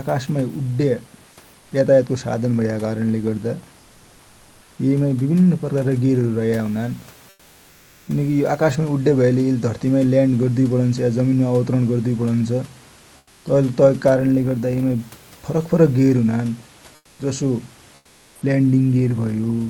आकाशमा उड्या यातायातको साधन भया कारणले गर्दा येमा विभिन्न प्रकारका गेरहरु रया हुनान् । किनकि यो आकाशमा उड्या भयालै धर्तीमा ल्याण्ड गर्दुपडुन्छ, या जमिनमा अवतरण गर्दुपडुन्छ । तैले तेको कारणले गर्दा ये मा फरक फरक गेर हुनान्, जसो ल्याण्डिङ गेर भयो,